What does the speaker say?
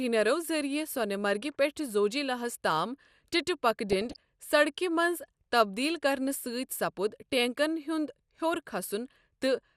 انجینئرو ذریعہ سونہٕ مرگہِ پیٹھہٕ زوجی لاہس تام ٹٕٹہِ پکہ ڈٕنڈ سڈكہِ منٛز تبدیل كرنہٕ سٕتۍ سپُد ٹینكن ہنٛد ہِیوٚر كھسن تہٕ